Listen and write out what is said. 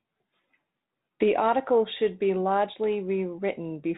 The article should be largely rewritten